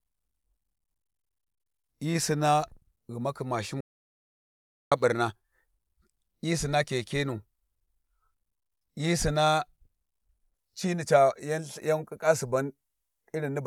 hyi sinna ghumakhi mashimu ɓaɓurna hyi sinna kekenu, hyi sinna cini ca yan ƙiƙka subun irin ni